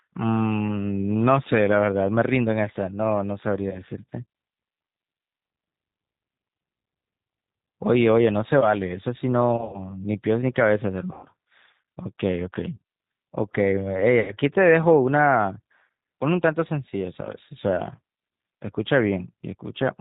Mm, no sé, la verdad, me rindo en esta, no, no sabría decirte. Oye, oye, no se vale, eso sí no, ni pies ni cabezas, hermano. Ok, ok, ok, eh, aquí te dejo una, una un tanto sencilla, ¿sabes? O sea, escucha bien, y escucha